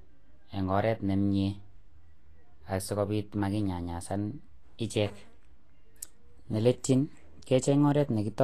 eng oret